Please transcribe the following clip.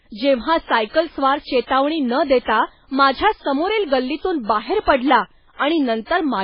जेव्हा सायकलस्वार चेतावणी न देता माझ्या समोरील गल्लीतून बाहेर पडला आणि नंतर